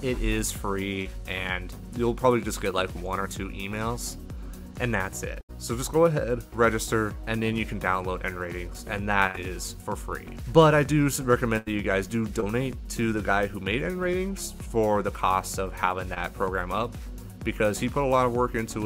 it is free and you'll probably just get like one or two emails and that's it. So just go ahead, register, and then you can download NRatings, and that is for free. But I do recommend that you guys do donate to the guy who made NRatings for the cost of having that program up because he put a lot of work into